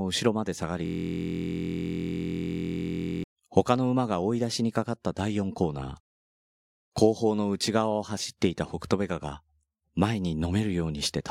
後ろまで下がり他の馬が追い出しにかかった第四コーナー、後方の内側を走っていた北斗ベガが前に飲めるようにして